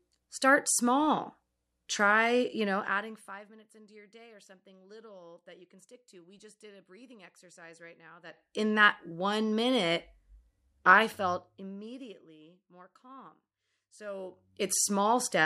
start small try you know adding five minutes into your day or something little that you can stick to we just did a breathing exercise right now that in that one minute i felt immediately more calm so it's small steps